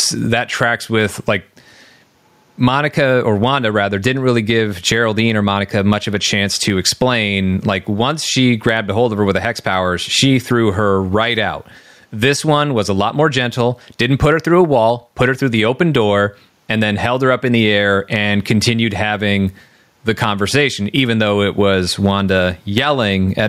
that tracks with like Monica or Wanda rather didn't really give Geraldine or Monica much of a chance to explain. Like once she grabbed a hold of her with the hex powers, she threw her right out. This one was a lot more gentle, didn't put her through a wall, put her through the open door, and then held her up in the air and continued having the conversation, even though it was Wanda yelling at